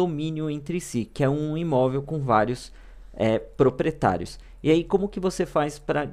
condomínio entre si, que é um imóvel com vários é, proprietários. E aí como que você faz para